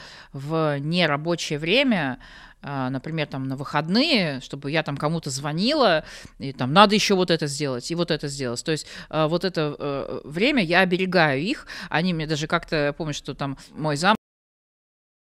в нерабочее время а, например, там на выходные, чтобы я там кому-то звонила, и там надо еще вот это сделать, и вот это сделать. То есть а, вот это э, время я оберегаю их, они мне даже как-то, помню, что там мой зам, там